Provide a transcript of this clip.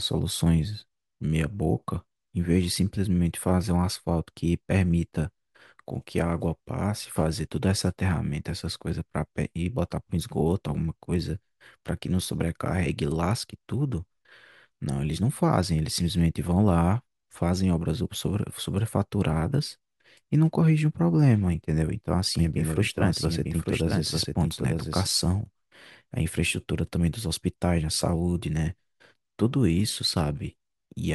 soluções meia boca, em vez de simplesmente fazer um asfalto que permita com que a água passe, fazer toda essa aterramento, essas coisas para e botar para esgoto, alguma coisa para que não sobrecarregue, lasque tudo. Não, eles não fazem, eles simplesmente vão lá, fazem obras sobre, sobrefaturadas e não corrigem o problema, entendeu? Então, assim, é bem frustrante. Você tem todos esses pontos, né? Educação, a infraestrutura também dos hospitais, na saúde, né? Tudo isso, sabe? E